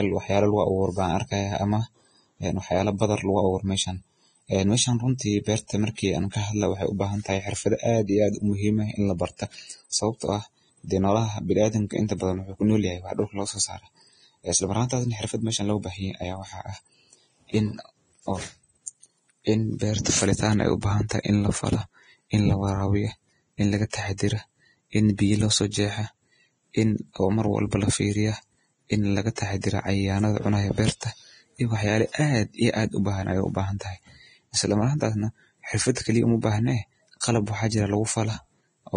meel waxyaalo lugu aburo baan arka ah ama waxyaalo badan lugu aburo meeshan Meshan runtii beerta markii aanu ka hadlaa waxay u baahan tahay xirfado aad iyo aad u muhiimahay in la barta sababtoo ah dii nolaxa binaadan inkastoo badana ku noolyahay waa dhuul la soo saara. Isla maranta aadan xirfad meshan lagu baxi ayaa waxa ah; In ol, in beerta falitaano ay u baahan tahay, in la fala, in la waraawiyah, in laga taxadira, in biiya la soo jeexa, in oo mar walba la fiiriya, in laga taxadira caayaalaha una hee beerta. Ibo wax yaali aad iyo aad u baahan ah ayuu u baxan tahay. Isla maranta aadan xirfadkeliya u muu bahane? Qalab waxaa jira lagu fala